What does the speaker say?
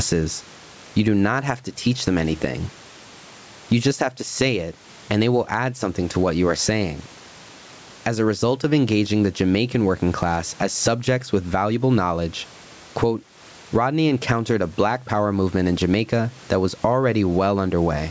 masses, you do not have to teach them anything you just have to say it, and they will add something to what you are saying. As a result of engaging the Jamaican working class as subjects with valuable knowledge, quote, Rodney encountered a black power movement in Jamaica that was already well underway.